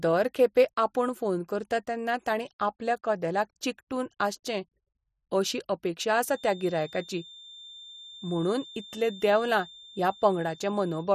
दर खेपे आपूण फोन करतां तेन्ना ताणीं आपल्या कदेलाक चिकटून आसचें अशी अपेक्षा आसा त्या गिरायकाची. म्हुणून इतलें देवलां ह्या पंगडाचें मनोबळ.